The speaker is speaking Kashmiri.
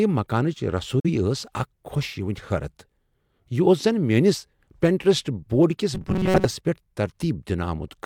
مکانٕچہِ رسویہ ٲس اکھ خوش یِوٗن حٲرتھ ۔ یہ اوس زن میٲنس پنٹیرسٹ بورڈ کس بنیادس پیٹھ ترتیب دِنہٕ آمت